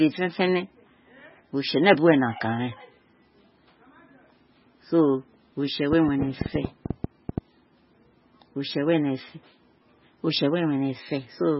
dede fenefene, oritse nebuwe nokan ren so oritse we owun ene fee oritse we owun ene oritse we owun ene fe so